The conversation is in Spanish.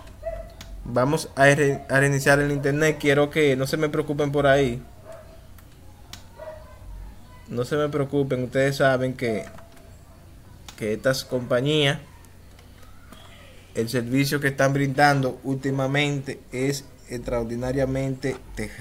Vamos a, a reiniciar el internet, quiero que no se me preocupen por ahí. No se me preocupen, ustedes saben que que estas compañías, el servicio que están brindando últimamente es extraordinariamente